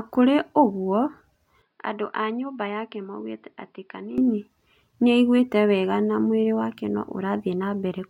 Onakũrĩ ũguo andũa nyũmba yake maugĩte atĩ Kanini nĩaigwĩte wega na mwĩrĩ wake no ũrathiĩ na mbere